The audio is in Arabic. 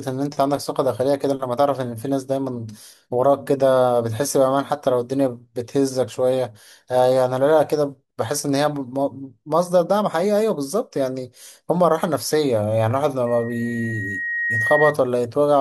إن أنت عندك ثقة داخلية كده لما تعرف إن في ناس دايما وراك كده بتحس بأمان حتى لو الدنيا بتهزك شوية آه يعني أنا لا كده بحس إن هي م- مصدر دعم حقيقي أيوه بالظبط يعني هما الراحة النفسية يعني الواحد لما بي- يتخبط ولا يتوجع